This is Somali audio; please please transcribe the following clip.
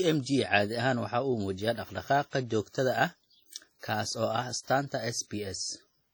EMG caadi ahaan waxa uu muujiyaa dhaqdhaqaaqa dhaqdhaqaaqa joogtada ah, kaas oo ah astaanta SPS.